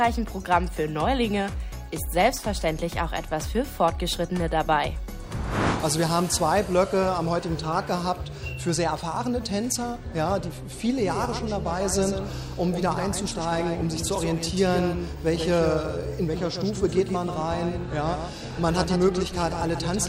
Programm für Neulinge ist selbstverständlich auch etwas für Fortgeschrittene dabei. Also wir haben zwei Blöcke am heutigen Tag gehabt für sehr erfahrene Tänzer, ja, die viele Jahre schon dabei sind, um wieder einzusteigen, um sich zu orientieren, welche, in welcher Stufe geht man rein. Ja. Man hat die Möglichkeit, alle Tanzlehrer